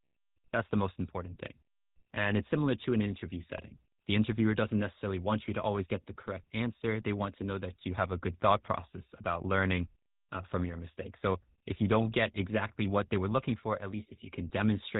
That's the most important thing. And it's similar to an interview setting. The interviewer doesn't necessarily want you to always get the correct answer. They want to know that you have a good thought process about learning uh, from your mistakes. So if you don't get exactly what they were looking for, at least if you can demonstrate